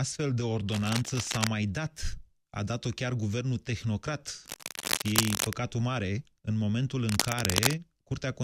astfel de ordonanță s-a mai dat, a dat-o chiar guvernul tehnocrat, fie păcatul mare, în momentul în care Curtea